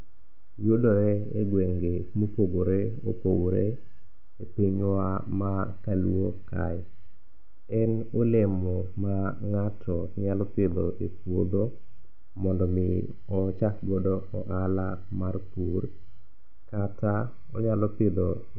yudore e gwenge mopogore opogore e pinywa ma kaluo kae, en olemo ma ng'ato nyalo pidho e puodho mondo omi ochak godo ohala mar pur, kata onyalo pidho